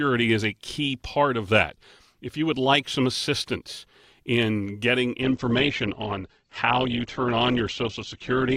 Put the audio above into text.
Security is a key part of that. If you would like some assistance in getting information on how you turn on your Social Security